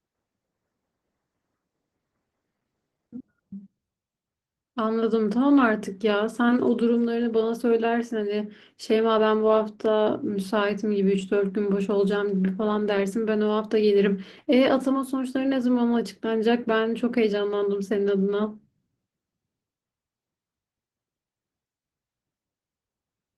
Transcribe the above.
Anladım. Tamam artık ya. Sen o durumlarını bana söylersin. Hani Şeyma ben bu hafta müsaitim gibi üç dört gün boş olacağım gibi falan dersin. Ben o hafta gelirim. E atama sonuçları ne zaman açıklanacak? Ben çok heyecanlandım senin adına.